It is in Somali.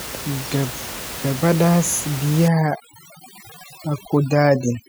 Gabadhaas biyaha ha ku daadin.